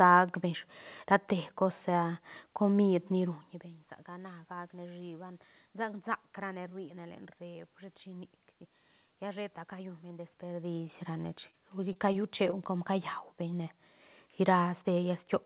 sac beñ rate cos comid ni ruñ beñ saca na gacne shi va sac sac ra ne rri ne len reef shet shinicdi lla sheta ca llunbeñ desperdish ra ne chic callucheu com callau beñ ne ría ste tiop